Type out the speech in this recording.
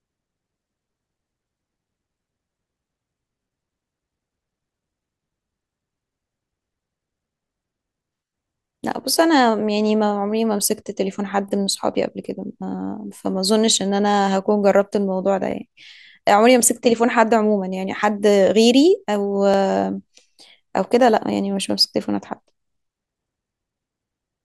لا بص انا يعني ما عمري ما مسكت تليفون حد من صحابي قبل كده ما فما اظنش ان انا هكون جربت الموضوع ده يعني عمري ما مسكت تليفون حد عموما يعني حد غيري او او كده لا يعني مش بمسك تليفونات حد